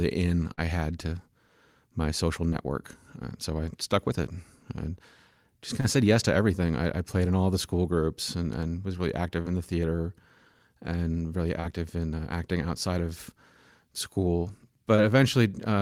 the in I had to my social network. Uh, so I stuck with it. And just kind of said yes to everything. I, I, played in all the school groups and, and was really active in the theater and really active in uh, acting outside of school. But eventually uh,